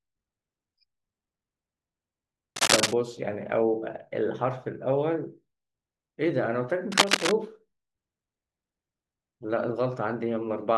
طب بص يعني أو الحرف الأول إيه ده أنا قلت لك من خمس حروف لا الغلطة عندي هي من أربعة